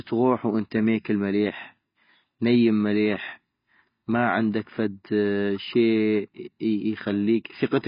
تغوح وانت ميكل مليح، نيم مليح ماعندك فد شي يخليك-ثقتك